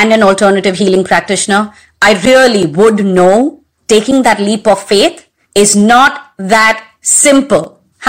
and an alternative healing practitioner. I really would know taking that leap of faith is not that simple.